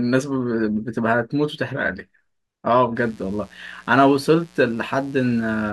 الناس ب... بتبقى هتموت وتحرق لي اه بجد والله انا وصلت لحد ان آه،